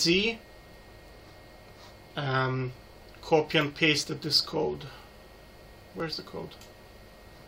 um, copy and pasted this code. Where's the code?